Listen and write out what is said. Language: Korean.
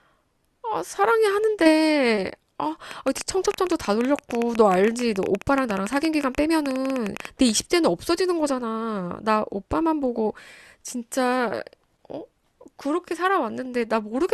아, 사랑해 하는데 아, 아, 이제 청첩장도 다 돌렸고 너 알지? 너 오빠랑 나랑 사귄 기간 빼면은 내 20대는 없어지는 거잖아. 나 오빠만 보고 진짜 어? 그렇게 살아왔는데 나 모르겠어.